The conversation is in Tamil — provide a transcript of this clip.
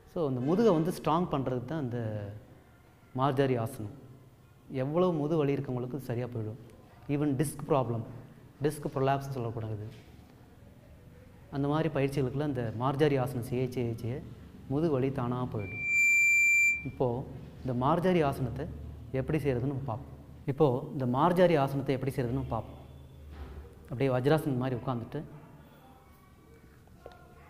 ஸோ அந்த முதுகை வந்து ஸ்ட்ராங் பண்ணுறது தான் இந்த மார்ஜாரி ஆசனம் எவ்வளோ முது வலி இருக்கவங்களுக்கு சரியாக போயிடும் ஈவன் டிஸ்க் ப்ராப்ளம் டிஸ்க் ப்ரொலாப்ஸ்னு சொல்லக்கூடாது அந்த மாதிரி பயிற்சிகளுக்குள்ள இந்த மார்ஜாரி ஆசனம் செய்ய செய்ய முதுவலி முதுகு வலி தானாக போயிடும் இப்போது இந்த மார்ஜாரி ஆசனத்தை எப்படி செய்கிறதுன்னு பார்ப்போம் இப்போது இந்த மார்ஜாரி ஆசனத்தை எப்படி செய்கிறதுன்னு பார்ப்போம் அப்படியே வஜ்ராசன் மாதிரி உட்காந்துட்டு